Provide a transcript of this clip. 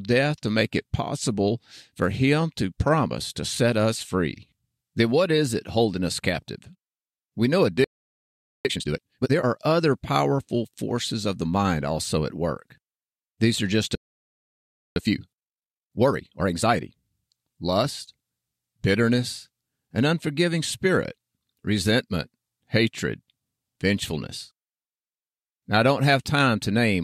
death to make it possible for him to promise to set us free. Then what is it holding us captive? We know addictions do it, but there are other powerful forces of the mind also at work. These are just a few worry or anxiety, lust, bitterness, an unforgiving spirit, resentment, hatred, vengefulness. Now, I don't have time to name